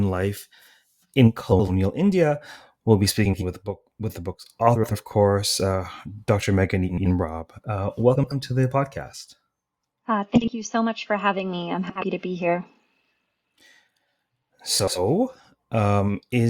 Life in Colonial India. We'll be speaking with, book, with the book's author, of course, uh, Dr. Megan Eaton Robb. Uh, welcome to the podcast. Uh, thank you so much for having me. I'm happy to be here. So, um, is